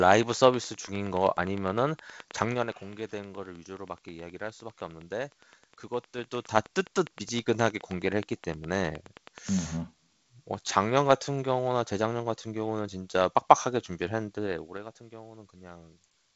라이브 서비스 중인 거 아니면은 작년에 공개된 거를 위주로밖에 이야기를 할 수밖에 없는데 그것들도 다 뜨뜻 미지근하게 공개를 했기 때문에 뭐 작년 같은 경우나 재작년 같은 경우는 진짜 빡빡하게 준비를 했는데 올해 같은 경우는 그냥